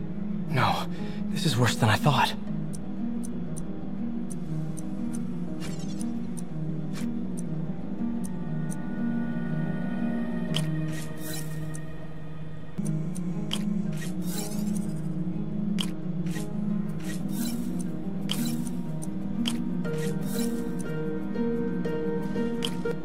No, this is worse than I thought.